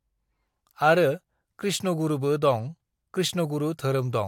"आरो कृष्णगुरुबो दं, कृष्णगुरु धोरोम दं।"